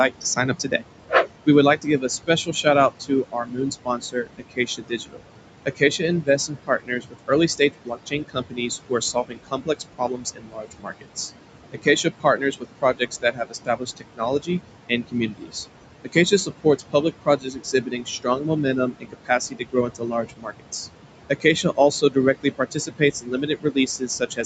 to sign up today. We would like to give a special shout out to our moon sponsor, Acacia Digital. Acacia invests in partners with early stage blockchain companies who are solving complex problems in large markets. Acacia partners with projects that have established technology and communities. Acacia supports public projects exhibiting strong momentum and capacity to grow into large markets. Acacia also directly participates in limited releases such as